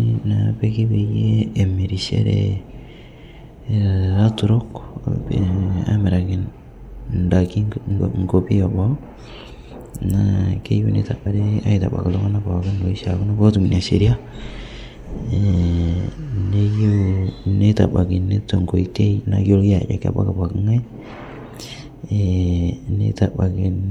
napiki peyie emirishere laturok amiraki ndaki nkopii eboo naa keyeu neitabarii aitabaki ltung'ana pooki loishiakino pootum inia sheria, ii neyeu neitabakini tenkoitei nayoloi ajo kebakii ebaki ng'ai neitabakinii